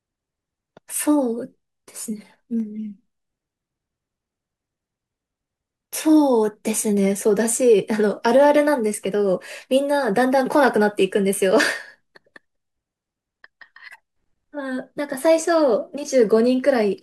そうですね。うんうんそうですね。そうだし、あの、あるあるなんですけど、みんなだんだん来なくなっていくんですよ。まあ、なんか最初25人くらい